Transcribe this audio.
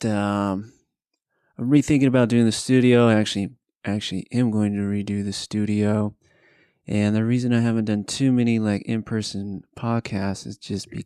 um, I'm rethinking about doing the studio. I actually, actually am going to redo the studio. And the reason I haven't done too many like in-person podcasts is just